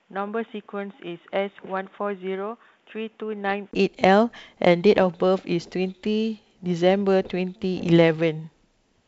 Number Sequence is S one four zero three two nine eight L and date of birth is twenty December twenty eleven